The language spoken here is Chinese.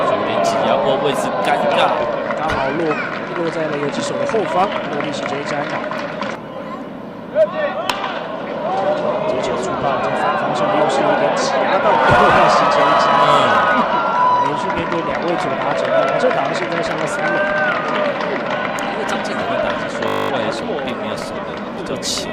点几压迫位置尴尬，刚好落落在了游击手的后方，火力是谁在？直接出棒。这打的是在上了三了，因为张继科打，所外手并没有守得比较浅，